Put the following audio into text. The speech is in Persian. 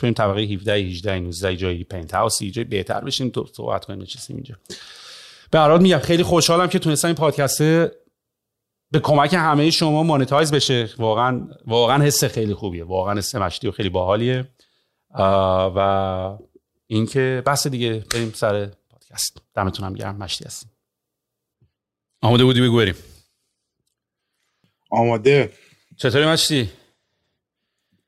بریم طبقه 17 18 19 جای پنت هاوس جای بهتر بشیم تو صحبت کنیم نشستیم اینجا به هر میگم خیلی خوشحالم که تونستم این پادکست به کمک همه شما مانیتایز بشه واقعا واقعا حس خیلی خوبیه واقعا حس مشتی و خیلی باحالیه و اینکه بس دیگه بریم سر پادکست دمتون هم گرم مشتی هستیم آماده بودی بگو بریم آماده چطوری مشتی؟